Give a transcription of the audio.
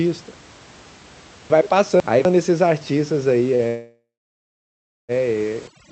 artista. Aí vai passando esses artistas aí, é, é, eu não assim